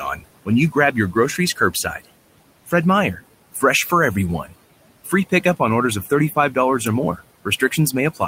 on when you grab your groceries curbside. Fred Meyer, fresh for everyone. Free pickup on orders of $35 or more. Restrictions may apply.